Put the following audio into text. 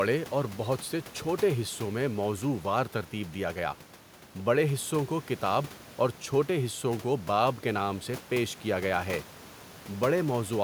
بڑے اور بہت سے چھوٹے حِصّوں میں موضوع وار ترتیب دیا گیا۔ بڑے حصوں کو کتاب اور چھوٹے حصوں کو باب کے نام سے پیش کیا گیا ہے۔ بڑے موضوعات